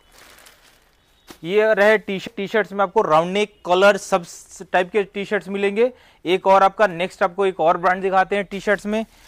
ये रहे T shirts T shirts में आपको राउंड नेक कलर सब टाइप के टी शर्ट्स मिलेंगे एक और आपका नेक्स्ट आपको एक और ब्रांड दिखाते हैं टी शर्ट्स में